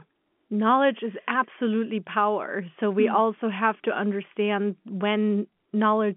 Knowledge is absolutely power. So we mm. also have to understand when knowledge